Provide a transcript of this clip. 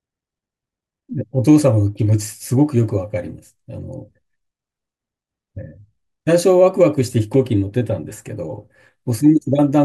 お父様の気持ち、すごくよくわかります。あの、えー最初ワクワクして飛行機に乗ってたんですけど、もうそのうちだんだ